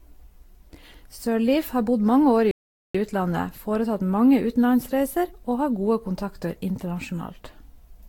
Sirleaf har bodd mange år i utlandet, foretatt mange utenlandsreiser og har gode kontakter internasjonalt.